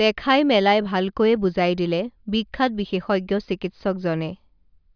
দেখাই মেলাই ভালকৈয়ে বুজাই দিলে বিখ্যাত বিশেষজ্ঞ চিকিৎসকজনে